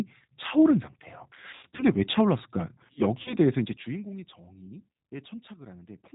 차오른 상태예요. 근데 왜 차올랐을까? 여기에 대해서 이제 주인공이 정의에 천착을 하는데